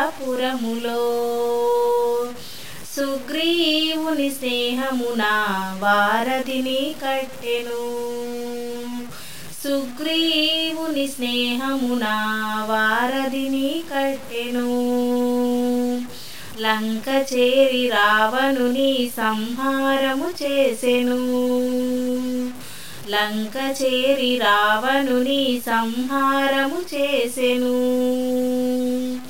అయోధ్యాపురములో సుగ్రీవుని స్నేహమున వారధిని కట్టెను సుగ్రీవుని స్నేహమున వారధిని కట్టెను లంక చేరి రావణుని సంహారము చేసెను లంక చేరి రావణుని సంహారము చేసెను